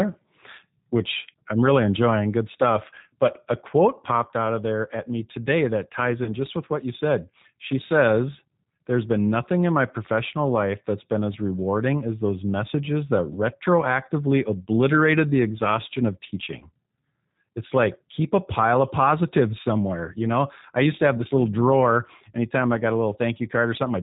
which I'm really enjoying. Good stuff. But a quote popped out of there at me today that ties in just with what you said. She says, there's been nothing in my professional life that's been as rewarding as those messages that retroactively obliterated the exhaustion of teaching. It's like keep a pile of positives somewhere. You know, I used to have this little drawer. Anytime I got a little thank you card or something, I'd